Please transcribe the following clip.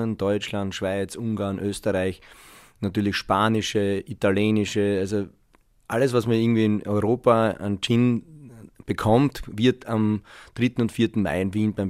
Deutschland, Schweiz, Ungarn, Österreich, natürlich spanische, italienische, also alles, was man irgendwie in Europa an Gin bekommt, wird am 3. und 4. Mai in Wien beim